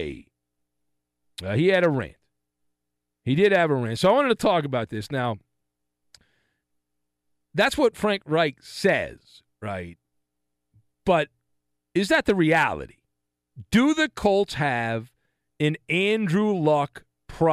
Uh, he had a rant. He did have a rant. So I wanted to talk about this. Now, that's what Frank Reich says, right? But is that the reality? Do the Colts have an Andrew Luck